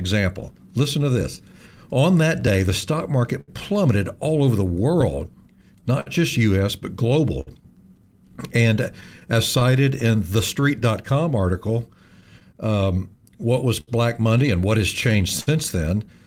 example. Listen to this. On that day, the stock market plummeted all over the world, not just US, but global. And as cited in TheStreet.com article, um, what was Black Monday and what has changed since then,